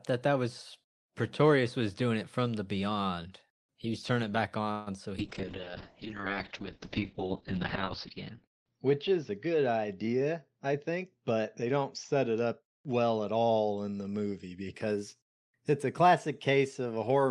that that was Pretorius was doing it from the beyond. He was turning it back on so he could uh, interact with the people in the house again. Which is a good idea, I think, but they don't set it up well at all in the movie because it's a classic case of a horror